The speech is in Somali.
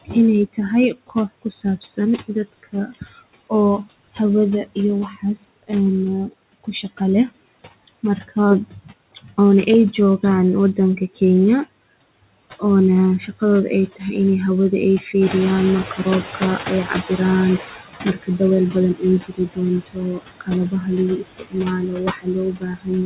Inay tahay koox ku saabsan dadka oo hawada iyo waxaas een ku shaqo leh, markaan oona ay joogaan waddanka kenya, oona shaqadooda ay tahay inay hawada ay fiiriyaan marka roobka ee cabiraan ,marka daweel badan ay jiri doonto, qalabaha lagu isticmaalo, waxa loo baahan yahay